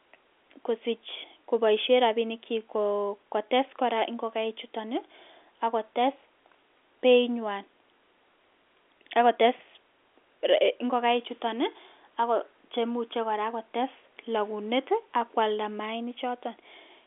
kosich koboishen rabinikchik kotes koraa ingokaichuton ii ak kotes beinywan ak kotes ingokaichuton cheimuche kotes koraa logunet ii ak kwalda maainichoton,